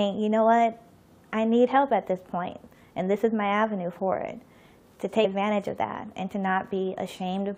saying, you know what, I need help at this point, and this is my avenue for it. To take advantage of that and to not be ashamed